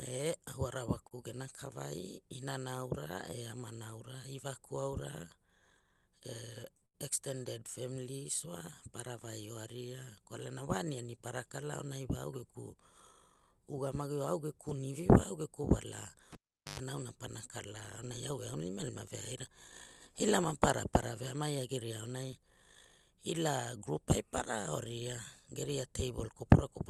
E au arawaku gena kavai, inana aura e amara aura ivaku aura e extended families wa para vai oaria kwalana wa aniani para kala aunai wa au geku ugamagi or au geku nivi wa au geku wala omana auna pana kala aurai au e aunilimalima veaira ila mapara para veauai agiria aunai ila grup ai para aoria geria teibol kopura kopura